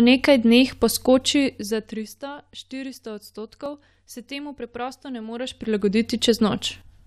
nekaj dneh poskoči za tristo, štiristo odstotkov, se temu preprosto ne moreš prilagoditi čez noč.